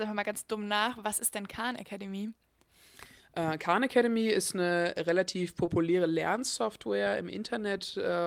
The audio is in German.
einfach mal ganz dumm nach, was ist denn Khan Academy? Äh, Khan Academy ist eine relativ populäre Lernsoftware im Internet, äh,